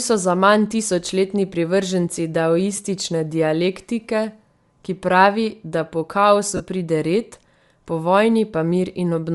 niso zaman tisočletni privrženci daoistične dialektike, ki pravi, da po kaosu pride red, po vojni pa mir in